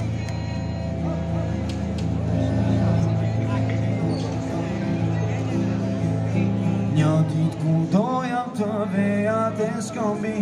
Një dit ku doja të veja të shkombi